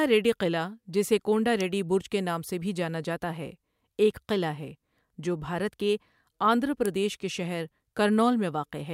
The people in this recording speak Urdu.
ریڈی قلعہ جسے کونڈا ریڈی برج کے نام سے بھی جانا جاتا ہے ایک قلعہ ہے جو بھارت کے آندھرا پردیش کے شہر کرنول میں واقع ہے۔